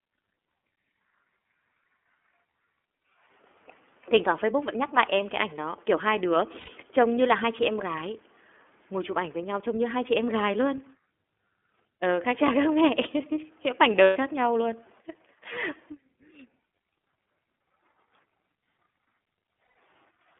thỉnh thoảng Facebook vẫn nhắc lại em cái ảnh đó kiểu hai đứa trông như là hai chị em gái ngồi chụp ảnh với nhau trông như hai chị em gái luôn Ờ, khác cha khác mẹ những mảnh đời khác nhau luôn